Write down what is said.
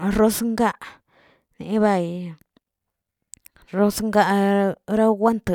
rosnaggaa nibayi rros nagaa